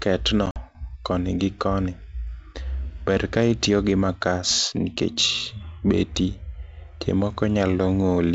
packet no koni gi koni, ber ka itiyogi makas nikech beti sechemoko nyalo ng'oli.